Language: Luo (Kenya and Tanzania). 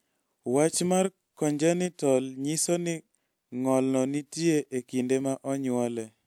Wach mar "congenital nyiso ni ng'olno nitie e kinde ma onyuole.